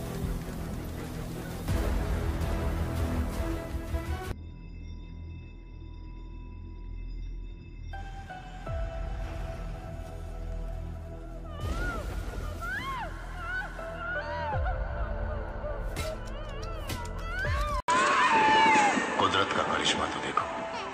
का करिश्मा तो देखो